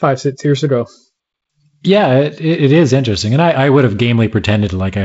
five, six years ago yeah, it, it is interesting. And I, I, would have gamely pretended like I